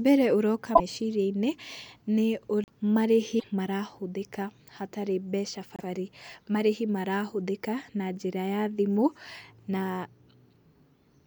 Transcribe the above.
wambere ũroka meciria-inĩ nĩ marĩhi marahũthĩka hatarĩ mbeca baribari. Marĩhi marahũthĩka na njĩra ya thimũ na